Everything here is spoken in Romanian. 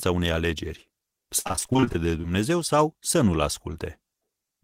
unei alegeri. Să asculte de Dumnezeu sau să nu-l asculte.